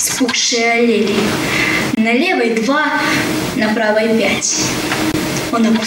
вспухшие олели, на левой два, на правой пять. Он